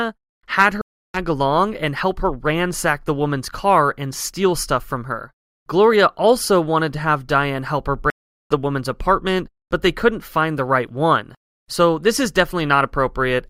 had her along and help her ransack the woman's car and steal stuff from her. Gloria also wanted to have Diane help her break woman's apartment, but they couldn't find the right one. So, this is definitely not appropriate